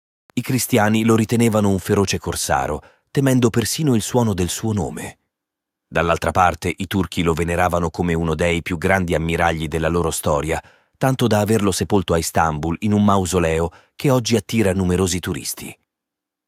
I cristiani lo ritenevano un feroce corsaro, temendo persino il suono del suo nome. Dall'altra parte i turchi lo veneravano come uno dei più grandi ammiragli della loro storia, tanto da averlo sepolto a Istanbul in un mausoleo che oggi attira numerosi turisti.